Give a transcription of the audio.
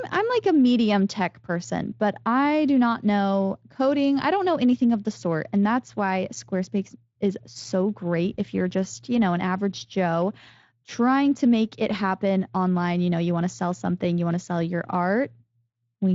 I'm like a medium tech person, but I do not know coding. I don't know anything of the sort, and that's why Squarespace is so great if you're just, you know, an average Joe trying to make it happen online. You know, you want to sell something, you want to sell your art. Wink,